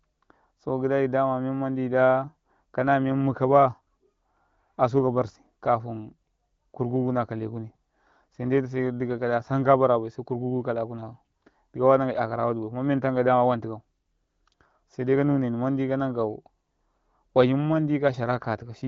﻿Saboda ɡidai dama men manɗi da kana memmuka baya asu kabarsi kafun kurkuku na kale kune sendetuda duka san kabarabai se karkuku kala kuna kau dika kuwa ka nan ka 'yakara wadibai kuma mentakau dama wan tikau sai dai ka timeni manɗi kanankau oyum mandi ka shara ka tikau